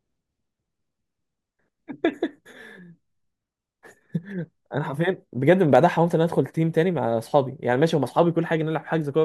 انا حرفيا بجد من بعدها حاولت ان أنا ادخل تيم تاني مع اصحابي يعني ماشي هم اصحابي كل حاجه نلعب حجز كوره